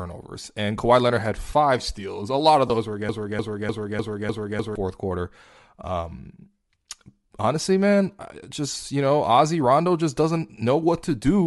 turnovers, and Kawhi Leonard had five steals. A lot of those were against fourth quarter. Um, honestly, man, just you know, Ozzy Rondo just doesn't know what to do